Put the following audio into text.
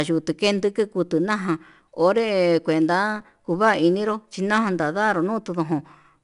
yutuu ke'e kenduku kunaján onre kuenta uva'a inenro chinanda ndanró nutu jun